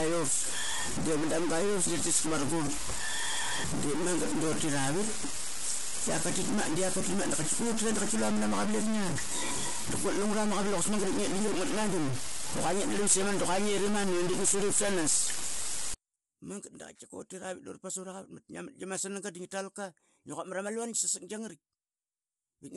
dama iuvas ratiska ma Ruguvat utiravit iak katit ma dia katit ma utira di katki ma mana ma qavaliringa lungura ma qaval i quasik magat i nget dingi vakmat madan qua ngiatk drlam simanu daqua di ngia ngirimanu idip ngi surlip sanas. Magat da katkika utira avit ngiamat gi masanga dingi talka, mgi quapat mara ma luangi sasak giangritk bi